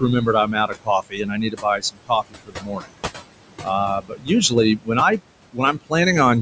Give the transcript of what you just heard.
remembered I'm out of coffee and I need to buy some coffee for the morning. Uh, but usually, when I when I'm planning on